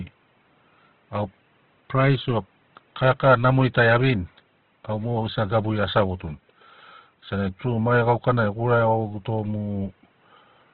au prize or kara kara namori tari a veini au mogesina gaburi asi a votuni senagi tru mai gaukana na e gura iago guto mo mu